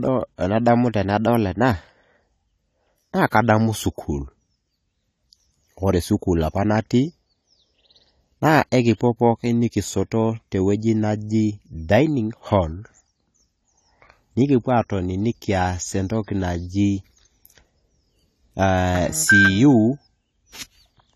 enadamu tenadol ena naa kadamu sukul ore sukul apa natii naa ekipuo pookin nikisoto teweji naji dining hall nikipuo atoni nikias entoki naji uh, CU